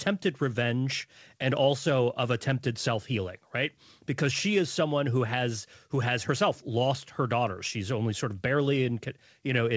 attempted revenge and also of attempted self healing, right? Because she is someone who has who has herself lost her daughters. She's only sort of barely in you know